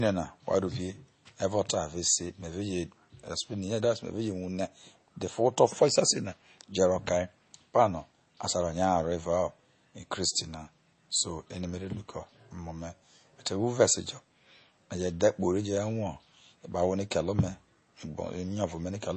nena waro rie ere o ta a re sei me re je explain ni ye that is me re je wure to oto fa isase na ro tai ekpano asa ro nya haro evao̱ ikristi na so eri me re lu ke emo me̱ me te wo ure ese jo me re je dhe kpo ore, me re wuo ekpa awho no ekele ome kugbo inero me ne kele